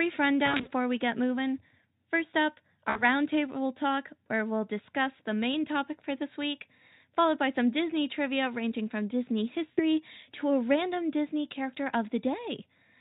brief rundown before we get moving. First up, our roundtable talk where we'll discuss the main topic for this week, followed by some Disney trivia ranging from Disney history to a random Disney character of the day.